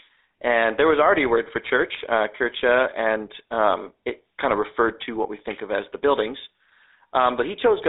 And there was already a word for church, uh, kirche, and um, it kind of referred to what we think of as the buildings. Um, but he chose